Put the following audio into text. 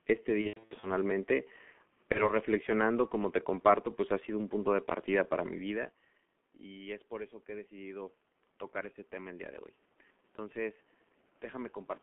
este día personalmente, reflexionando como te comparto, pues ha sido un punto de partida para mi vida y es por eso que he decidido tocar este tema el día de hoy. Entonces, déjame compartir